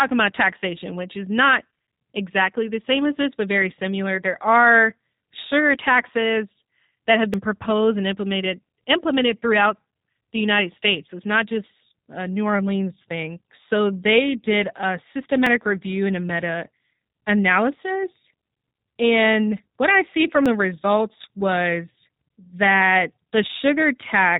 talking about taxation, which is not exactly the same as this, but very similar. There are sugar taxes that have been proposed and implemented implemented throughout the United States. So it's not just a New Orleans thing. So they did a systematic review and a meta analysis and what I see from the results was that the sugar tax